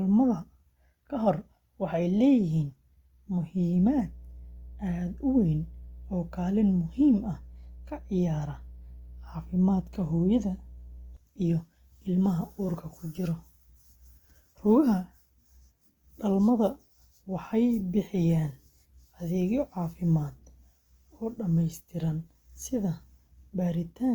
dhalmada ka hor waxay leeyihiin muhiimad aad u weyn oo kaalin muhiim ah ka ciyaara caafimaadka hooyada iyo ilmaha uurka ku jira. Rugaha dhalmada waxay bixiyaan adeegyo caafimaad oo dhamaystiran sida baaritaanka